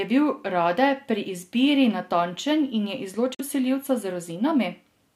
bil Rade pri izbiri natančen in je izločil vsiljivca z rozinami?